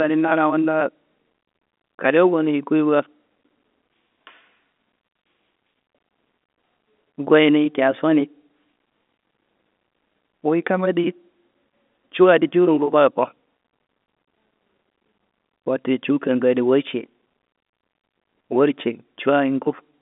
adi na laan wolla kalewu gonuyi yukuyi wo, goyini jason, i wuyi kam adi cuwu adi jowuro ngufa ko. Wote cuwu konga di warceyi warceyi, cuwa ye ngufu